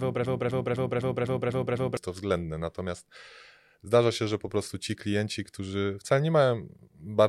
jest to względne. Natomiast zdarza się, że po prostu ci klienci, którzy wcale nie mają bardzo